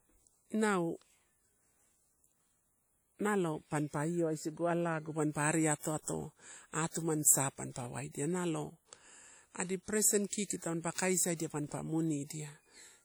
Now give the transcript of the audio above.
inau nalo papalo ioua isigu alagu panpa ari ato ato, atumani sa mampa waidia nalo adi present kiki panipa kasaidia panpa munidia,